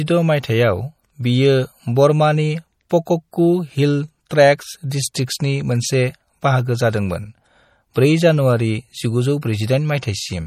मायथाइयाव, बेयो बर्मानि पाकक्कू हिल ट्रेक्त्स डिस्ट्रिक्ट्सनि मोनसे बाहागो जादोंमोन 4 जानुवारि 1948 मायथायसिम।